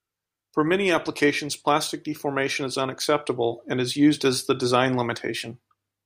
For many applications, plastic deformation is unacceptable, and is used as the design limitation.